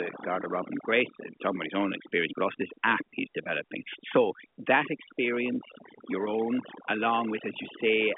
Garda Robin Grace, uh, talking about his own experience, but also this app he's developing. So that experience, your own, along with, as you say,